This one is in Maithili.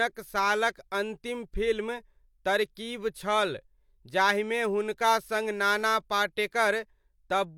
हुनक सालक अन्तिम फिल्म तरकीब छल, जाहिमे हुनका सङ्ग नाना पाटेकर, तब्बू